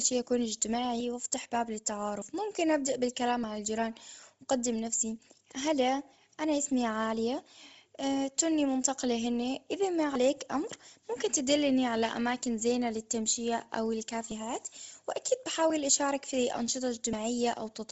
شيء أكون إجتماعي وأفتح باب للتعارف، ممكن أبدأ بالكلام مع الجيران، أقدم نفسي، هلا أنا إسمي عالية، منتقلة هني إذا ما عليك أمر ممكن تدلني على أماكن زينة للتمشية أو الكافيهات، وأكيد بحاول أشارك في أنشطة إجتماعية أو